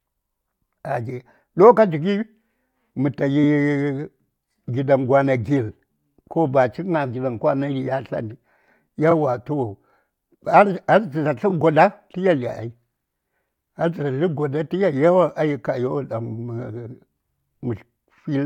kaji lokachi gi mətayi gadan gona gil ko ba chik ŋa gidan gona yi yatl ɗani yauwa to hartəta səŋ gwada tə yeli ai har tə ta səŋ gwada tə yeli yawa ayuka won daŋ mə fi